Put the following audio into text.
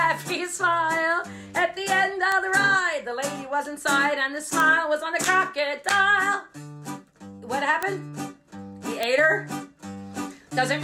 happy smile. At the end of the ride, the lady was inside, and the smile was on the crocodile. What happened? He ate her? Doesn't